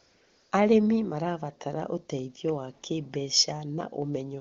Arĩmi marabatara ũteithio wa kĩmbeca na ũmenyo.